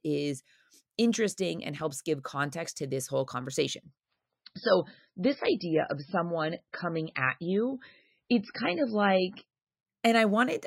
is interesting and helps give context to this whole conversation. So, this idea of someone coming at you, it's kind of like and I wanted